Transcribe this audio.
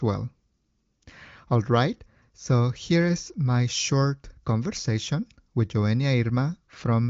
well. All right, so here is my short conversation with Joenia Irma from